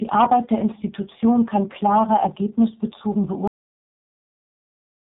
Die Arbeit der Institution kann klarer ergebnisbezogen beurteilt